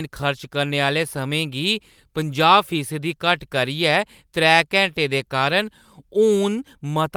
खर्च करने आह्‌ले समें गी पंजाह् फीसदी घट्ट करियै त्रै घैंटे करने दे बाद हून मता